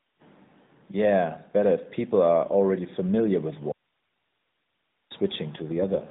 Yeah, better if people are already familiar with one switching to the other.